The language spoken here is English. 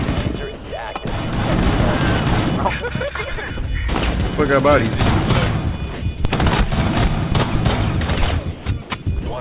User active. Fuck our bodies. One